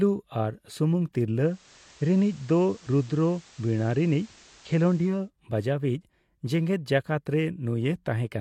ᱟᱨ ᱥᱩᱢᱩᱝ ᱛᱤᱨᱞᱟᱹ ᱨᱤᱱᱤᱡ ᱫᱚ ᱨᱩᱫᱽᱨᱚ ᱣᱤᱬᱟ ᱨᱤᱱᱤᱡ ᱠᱷᱤᱞᱚᱱᱰᱤᱭ ᱵᱟᱡᱟᱣᱤᱡ ᱡᱮᱜᱮᱛ ᱡᱟᱠᱟᱛ ᱨᱮ ᱱᱩᱭ ᱮ ᱛᱟᱦᱮᱸᱜ